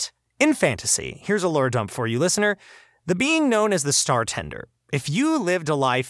in fantasy, here's a lore dump for you, listener: the being known as the Star Tender. If you lived a life